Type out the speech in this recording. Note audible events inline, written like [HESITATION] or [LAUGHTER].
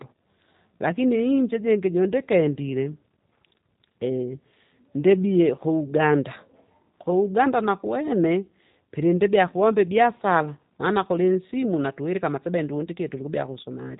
Lakini iinchi ijingi jondiikendile, [HESITATION] ndebie ku- Uganda, [NOISE] ku- Uganda nakwene! pilindibia kuwomba ibiasara maana kulinsimu natuilika amasebe ndu nditie tulikubea kusomalia.